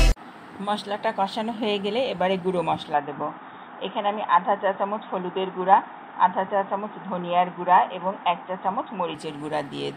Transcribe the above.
মশলাটা কষানো হয়ে গেলে এবারে গুঁড়ো মশলা দেব এখানে আমি আধা চা চামচ হলুদের গুঁড়া আধা চা চামচ ধনিয়ার গুঁড়া এবং এক চা চামচ মরিচের গুঁড়া দিয়েছি